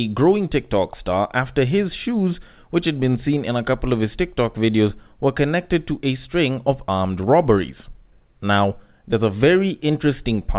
growing TikTok star after his shoes, which had been seen in a couple of his TikTok videos, were connected to a string of armed robberies. Now, there's a very interesting